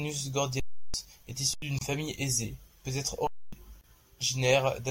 Antonius Gordianus est issu d'une famille aisée, peut-être originaire